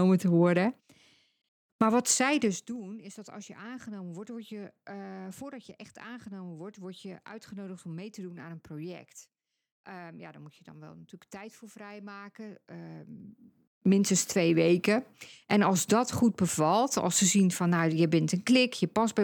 te worden. Maar wat zij dus doen, is dat als je aangenomen wordt, word je, eh, voordat je echt aangenomen wordt, word je uitgenodigd om mee te doen aan een project. Ehm, ja, daar moet je dan wel natuurlijk tijd voor vrijmaken. Um, minstens twee weken. En als dat goed bevalt, als ze zien van nou je bent een klik, je past bij